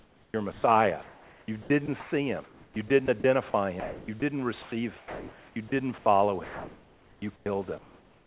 your Messiah. You didn't see him. You didn't identify him. You didn't receive him. You didn't follow him. You killed him.